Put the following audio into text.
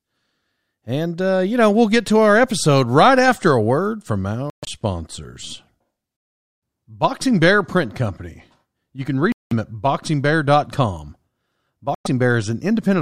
And, uh, you know, we'll get to our episode right after a word from our sponsors Boxing Bear Print Company. You can reach them at boxingbear.com. Boxing Bear is an independent